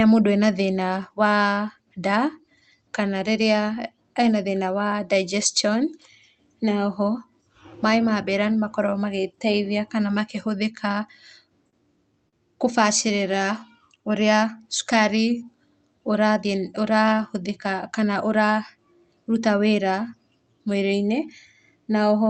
mũndũ ena thĩna wa nda kana rĩrĩa ena thĩna wa digestion na oho maĩ ma mbera nĩmakoragwo magĩteithia kana makĩhũthĩka kũbacĩrĩra ũrĩa cukari ũrathiĩ, ũrahũthĩka kana ũraruta wĩra mwĩrĩ-inĩ, na o ho